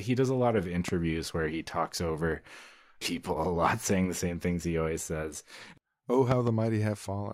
he does a lot of interviews where he talks over people a lot, saying the same things he always says. Oh, how the mighty have fallen!